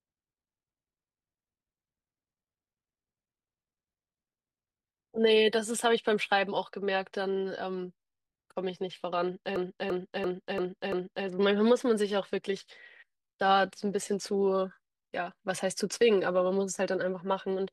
Nee, das ist, habe ich beim Schreiben auch gemerkt, dann ähm, komme ich nicht voran. Also manchmal muss man sich auch wirklich da so ein bisschen zu, ja, was heißt zu zwingen, aber man muss es halt dann einfach machen. Und